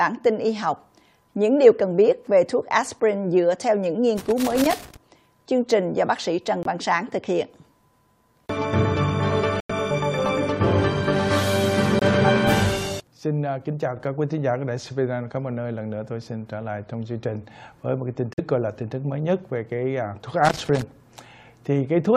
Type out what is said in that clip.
bản tin y học, những điều cần biết về thuốc aspirin dựa theo những nghiên cứu mới nhất. Chương trình do bác sĩ Trần Văn Sáng thực hiện. Xin à, kính chào các quý khán giả của Đại sứ Việt Cảm ơn nơi lần nữa tôi xin trở lại trong chương trình với một cái tin tức gọi là tin tức mới nhất về cái à, thuốc aspirin thì cái thuốc